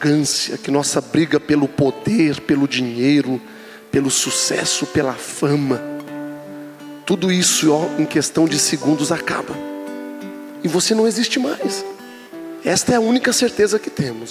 arrogância, que nossa briga pelo poder, pelo dinheiro, pelo sucesso, pela fama, tudo isso ó, em questão de segundos acaba e você não existe mais. Esta é a única certeza que temos.